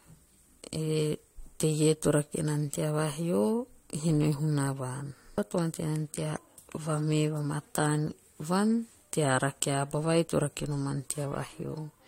e teie to rake nana tea vahio. hino e hunavan. koa to ante nana tea vamee vamataa vuan tea raka a aba vai to rake noman tea vahio.